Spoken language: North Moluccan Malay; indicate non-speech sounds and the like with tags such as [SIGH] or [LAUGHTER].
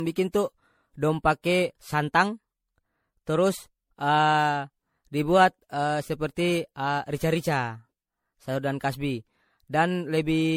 bikin tu dong pake santag turus [HESITATION] dibuat [HESITATION] seperti [HESITATION] rica-rica sayor daun kasbi dan lebih-